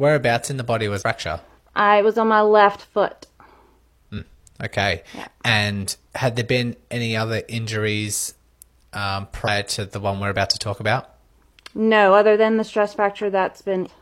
Whereabouts in the body was fracture? I was on my left foot. Okay. Yeah. And had there been any other injuries um, prior to the one we're about to talk about? No, other than the stress fracture, that's been